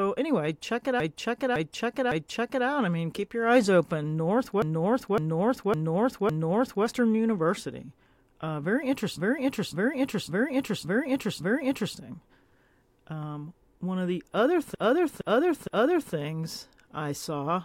anyway, check it out. I mean, keep your eyes open. Northwestern University, uh, very interesting. Um, one of the other things I saw